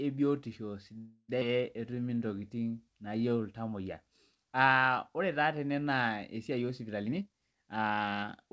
eunisho petumi ntokitin nayieu iltamoyia aa ore naa tene na esiai osipitalini